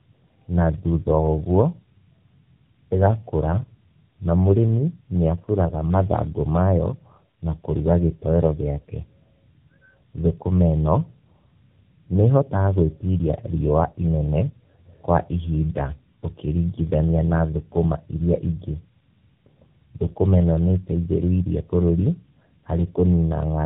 na thutha ũguo ĩgakũra na mũrĩmi nĩaburaga mathangũ mayo na kũruga gĩtoero gĩake. Thũkũma ĩ no nĩĩhotaga gwĩtiria riũa inene kwa ihinda ũkĩringithania na thũkũma iria ingĩ. Thũkũma ĩno nĩĩteithĩrĩirie bũrũri harĩ kũnina